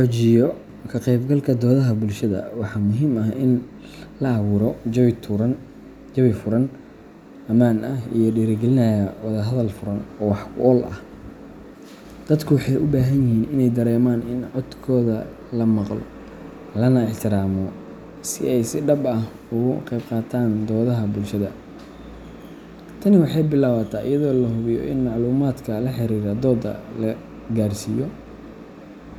xoojiyo ka qeybgalka doodaha bulshada, waxaa muhiim ah in la abuuro jawi furan, ammaan ah, iyo dhiirrigelinaya wada hadal furan oo wax ku ool ah. Dadku waxay u baahan yihiin in ay dareemaan in codkooda la maqlo, lana ixtiraamo, si ay si dhab ah uga qeybqaataan doodaha bulshada. Tani waxay bilaabataa iyadoo la hubiyo in macluumaadka la xiriira dooda la gaarsiiyo